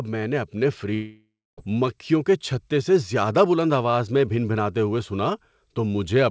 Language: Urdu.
میں نے اپنے فریج مکھیوں کے چھتے سے زیادہ بلند آواز میں بھنبھناتے ہوئے سنا تو مجھے